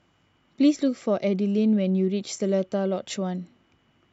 please look for Adilene when you reach Seletar Lodge one